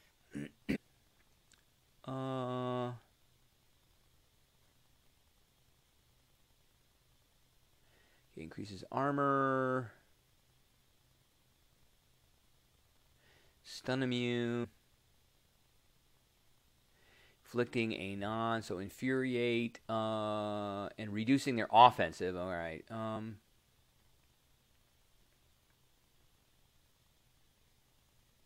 uh. He increases armor. stun immune, inflicting a non, so infuriate, uh, and reducing their offensive. All right. Um,